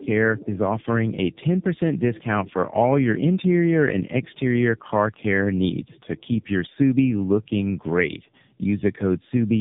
Care, is offering a 10% discount for all your interior and exterior car care needs to keep your Subie looking great. Use the code SUBINU